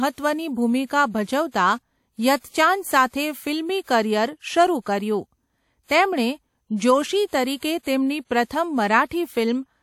મહત્ત્વની ભૂમિકા ભજવતા 'યત્ચાન' સાથે ફિલ્મી કરિયર શરૂ કર્યું, તેમણે જોશી તરીકે તેમની પ્રથમ મરાઠી ફિલ્મ